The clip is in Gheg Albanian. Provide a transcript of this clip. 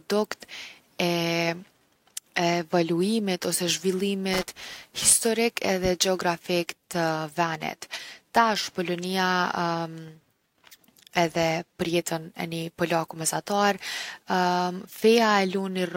product e evaluimit ose zhvillimit historik edhe gjeografik të venit. Tash Polonia edhe për jetën e ni polaku mesatar, feja e lun ni